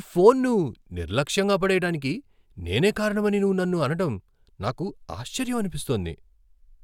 ఫోన్ను నిర్లక్ష్యంగా పడెయ్యడానికి నేనే కారణమని నువ్వు నన్ను అనడం నాకు ఆశ్చర్యం అనిపిస్తోంది.